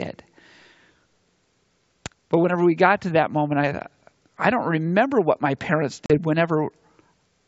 did. But whenever we got to that moment, I, I don't remember what my parents did whenever